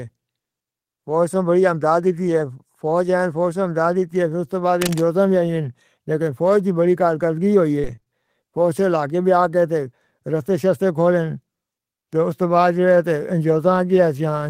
تو اس میں بڑی مدد دی ہے فوجی فوجی نے زیادہ دی تھی اُس کے بعد جوٹا بھی آئی ہیں لیکن فوج کی بڑی کارگردی ہوئی ہے۔ وو اُسی علاقے میں آکے راستے تراسٹے کھولے تو اُس کے بعد جو ہے تو زیادہ کی